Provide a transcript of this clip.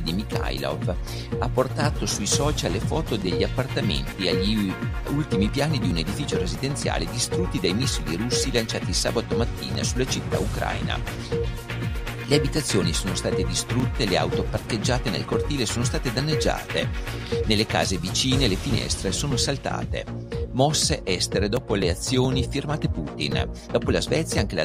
di Mikhailov ha portato sui social le foto degli appartamenti agli ultimi piani di un edificio residenziale distrutti dai missili russi lanciati sabato mattina sulla città ucraina. Le abitazioni sono state distrutte, le auto parcheggiate nel cortile sono state danneggiate. Nelle case vicine le finestre sono saltate mosse estere dopo le azioni firmate Putin. Dopo la Svezia anche la